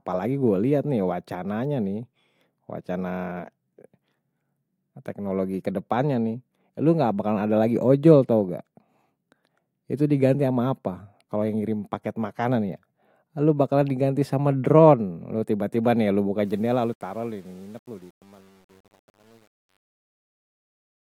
Apalagi gue liat nih, wacananya nih. Wacana teknologi ke depannya nih. Lu gak bakalan ada lagi ojol tau gak. Itu diganti sama apa kalau yang ngirim paket makanan ya. Lu bakalan diganti sama drone. Lu tiba-tiba nih, lu buka jendela, lu taro, lu nginep, lu di temen, di rumah temen lu yang lantainya empat biji tuh.